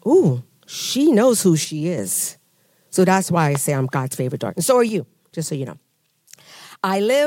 ooh, she knows who she is. So that's why I say I'm God's favorite daughter. And so are you, just so you know. I live